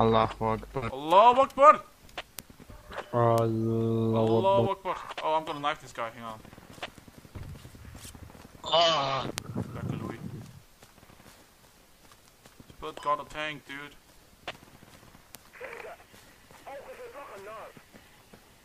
Allah Akbar. Allah Akbar. Allah Akbar. Oh, I'm gonna knife this guy, hang on. Ah. Uh. Louis. Spud got a tank, dude.